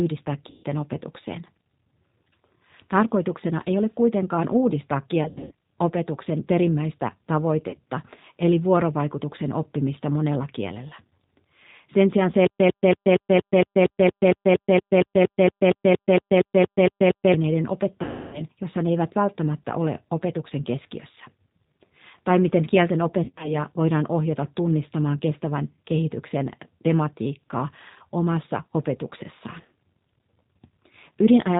yhdistää kieltenopetukseen. Tarkoituksena ei ole kuitenkaan uudistaa kielten opetuksen perimmäistä tavoitetta, eli vuorovaikutuksen oppimista monella kielellä. Sen sijaan selvitämme, kieliaineiden opettamiseen, jossa ne eivät välttämättä ole opetuksen keskiössä. Tai miten kielten opettajia voidaan ohjata tunnistamaan kestävän kehityksen tematiikkaa omassa opetuksessaan.